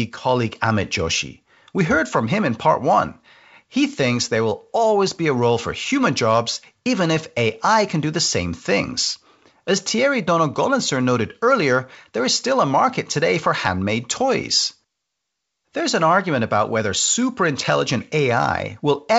colleague Amit Joshi. We heard from him in part one. He thinks there will always be a role for human jobs, even if AI can do the same things. As Thierry Donneau-Golencer noted earlier, there is still a market today for handmade toys. There's an argument about whether super intelligent AI will